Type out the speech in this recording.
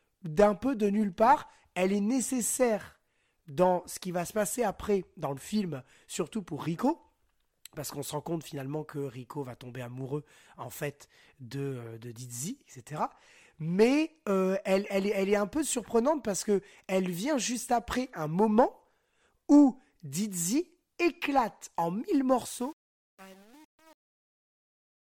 d'un peu de nulle part. Elle est nécessaire dans ce qui va se passer après, dans le film, surtout pour Rico parce qu'on se rend compte finalement que Rico va tomber amoureux en fait de, euh, de Dizzy, etc mais euh, elle, est un peu surprenante parce que elle vient juste après un moment où Dizzy éclate en mille morceaux un énorme euh, euh,